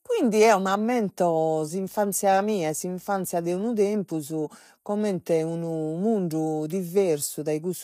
quindi eo m'ammento s'infanzia mia e s'infanzia de unu tempus, comente unu mundu diversu dai custu